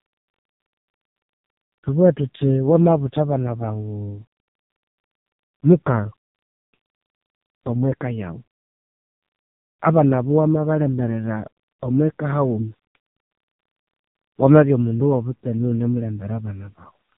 Thubuwe thuthi wamabutha abana bawu mukagha omweka yawu abanabu wama balemberera omweka haghuma, wamabya omundu owobutseme wunimulembera abanabawu.